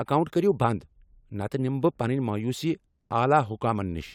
Account کٔرِو بنٛد، نتہٕ نِمہٕ بہٕ پنٕنۍ مایوسی اعلی حکامس نش۔